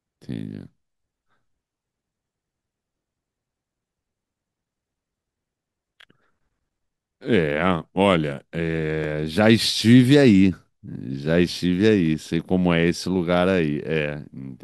entendi. É, olha, é, já estive aí, já estive aí, sei como é esse lugar aí, é,